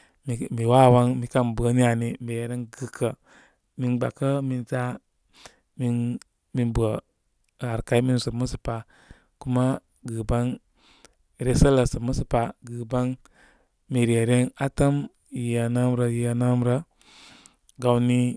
Mi wawowan mikən bə ni ani mi reren gɨkə min gbakə min za min bə harkai minu musəpa. Kuma gɨban, resələ sə musə pa, gɨban mi renen atəm yenəmrə, yenəmrə. Gawai